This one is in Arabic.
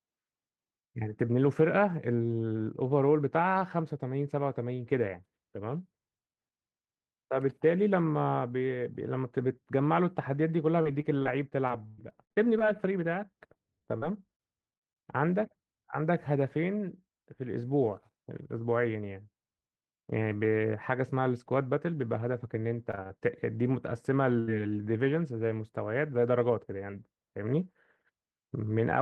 يعني تبني له فرقة الأوفرول بتاعها 85 87 كده يعني تمام فبالتالي لما بي... بي... لما بت- بتجمع له التحديات دي كلها بيديك اللعيب تلعب بيه بقى تبني بقى الفريق بتاعك تمام عندك عندك هدفين في الأسبوع أسبوعيا يعني يعني بحاجة اسمها السكواد باتل بيبقى هدفك إن أنت ت- دي متقسمة للديفيجنز زي مستويات زي درجات كده يعني فاهمني من